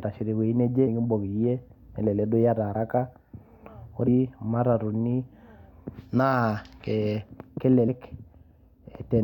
aitashe tewueji neje nikimbok iyie nelelek duo iyata araka ore sii imatatatuni naa eh, kelelek